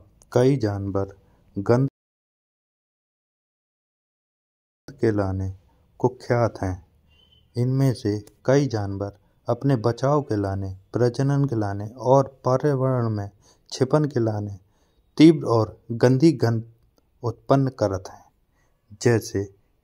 कई जानवर गंध के लाने कुख्यात, इनमें से कई जानवर अपने बचाव के लाने प्रजनन के लाने और पर्यावरण में छिपने के लाने तीव्र और गाँधी गंध उत्पन्न करत हैं। जैसे